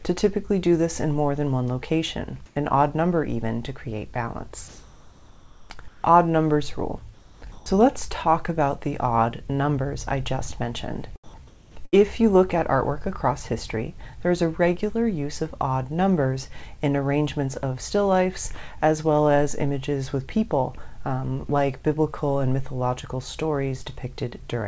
to typically do this in more than one location, an odd number even, to create balance. Odd numbers rule. So let's talk about the odd numbers I just mentioned. If you look at artwork across history, there's a regular use of odd numbers in arrangements of still lifes as well as images with people, um, like biblical and mythological stories depicted during